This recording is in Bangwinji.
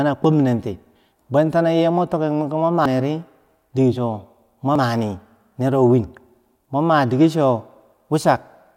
mini akwobtenti bwentano, ye mwo tiki mwuki mwan manidi, diki kanye mini a kwomtenti, mwuwar madicho wochak,